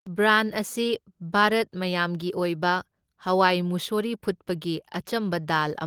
burn ꯑꯁꯤ ꯚꯥꯔꯠ ꯃꯌꯥꯝꯒꯤ ꯑꯣꯏꯕ ꯍꯋꯥꯏ ꯃꯨꯁꯣꯔꯤ ꯐꯨꯠꯄꯒꯤ ꯑꯆꯝꯕ ꯗꯥꯜ